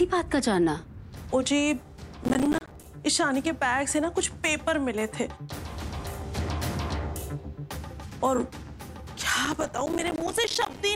सी बात का जानना ओ जी मैनू ना ईशानी के बैग से ना कुछ पेपर मिले थे और क्या बताऊ मेरे मुंह से शब्द ही